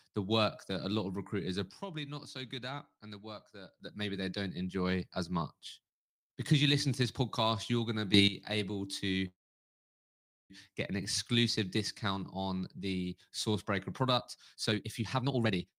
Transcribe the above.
the work that a lot of recruiters are probably not so good at and the work that that maybe they don't enjoy as much because you listen to this podcast, you're going to be able to get an exclusive discount on the Sourcebreaker product. So if you have not already,